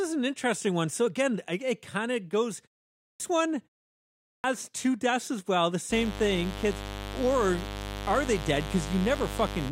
is an interesting one. So again, it, it kind of goes. This one has two deaths as well. The same thing, kids, or are they dead? Because you never fucking